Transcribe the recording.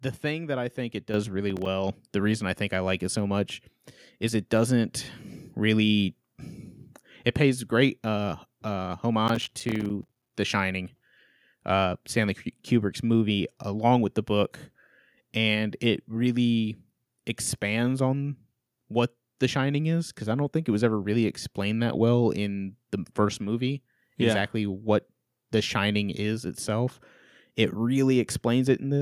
the thing that I think it does really well, the reason I think I like it so much, is it doesn't really it pays great uh, uh, homage to The Shining, uh, Stanley Kubrick's movie, along with the book, and it really expands on what The Shining is because I don't think it was ever really explained that well in the first movie yeah. exactly what The Shining is itself. It really explains it in